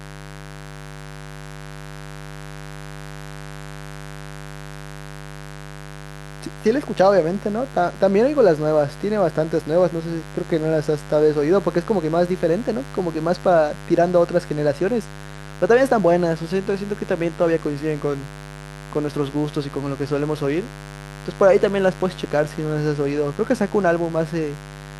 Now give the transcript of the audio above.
Sí, sí la he escuchado, obviamente, ¿no? Ta- también oigo las nuevas, tiene bastantes nuevas, no sé, creo que no las has tal vez oído, porque es como que más diferente, ¿no? Como que más para tirando a otras generaciones, pero también están buenas, o sea, siento, siento que también todavía coinciden con, con nuestros gustos y con lo que solemos oír. Entonces por ahí también las puedes checar si no las has oído. Creo que sacó un álbum hace,